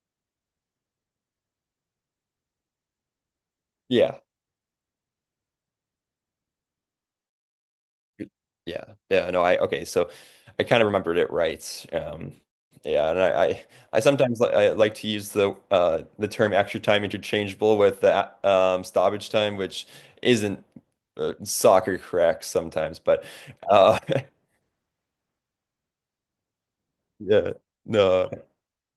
Yeah. Yeah. Yeah. No, I okay. So I kind of remembered it right. Um, yeah, and I, I, I sometimes li I like to use the uh the term extra time interchangeable with the a- um stoppage time, which isn't uh, soccer correct sometimes, but uh yeah, no,